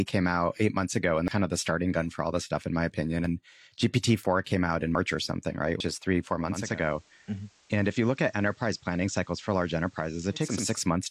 came out eight months ago and kind of the starting gun for all this stuff, in my opinion. then GPT-4 came out in March or something, right? Which is three, four months ago. Mm-hmm. And if you look at enterprise planning cycles for large enterprises, it takes them six months